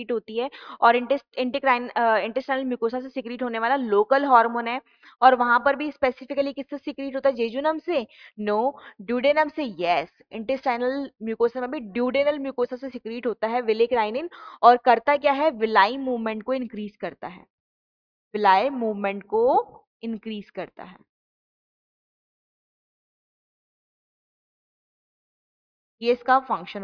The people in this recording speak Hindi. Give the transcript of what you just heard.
होती है और इंटेक्राइन इंटेस्टाइनल म्यूकोसा से सिक्रीट होने वाला लोकल हार्मोन है और वहां पर भी स्पेसिफिकली किससे सिक्रीट होता है जेजुनम से नो ड्यूडेनम से येस इंटेस्टाइनल म्यूकोसा में भी ड्यूडेनल म्यूकोसा से सिक्रीट होता है विलीक्राइनिन और करता क्या है विलाई मूवमेंट को इंक्रीज करता है विलाई मूवमेंट को इंक्रीज करता है ये इसका फंक्शन